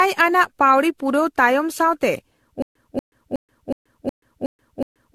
ᱟᱱᱟᱜ ᱯᱟᱹᱣᱲᱤ ᱯᱩᱨᱟᱹᱣ ᱛᱟᱭᱚᱢ ᱥᱟᱣᱛᱮ